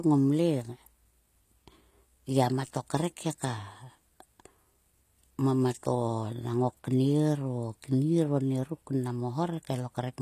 ngomle gia mat o krek he ka mamat o ool. Enang o kner, o knir onieruk kun mo hor he kael o krek